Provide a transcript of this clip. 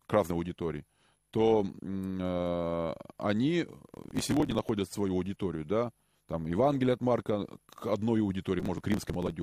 к разной аудитории, то э, они и сегодня находят свою аудиторию, да, там Евангелие от Марка к одной аудитории, может, к римской молодежи,